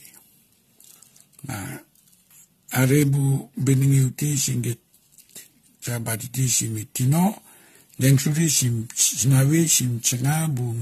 Are bu benengeu te se geit sa ba titir simi tino, deng suri, sim sinavei sim tsanga bu